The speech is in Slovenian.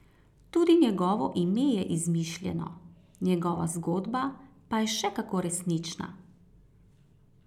Tudi njegovo ime je izmišljeno, njegova zgodba pa je še kako resnična: